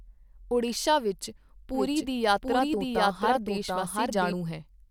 ਓਡੀਸ਼ਾ ਵਿੱਚ ਪੁਰੀ ਦੀ ਯਾਤਰਾ ਤੋਂ ਤਾਂ ਹਰ ਦੇਸ਼ਵਾਸੀ ਜਾਣੂ ਹੈ।